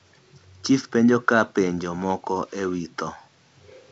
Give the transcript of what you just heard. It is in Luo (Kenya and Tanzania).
chif penjo ka penjo moko ewi tho